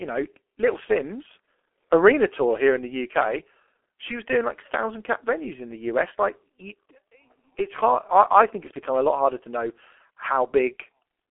you know, Little Simz arena tour here in the UK, she was doing like 1000 cap venues in the US. Like you, it's hard. I, I think it's become a lot harder to know how big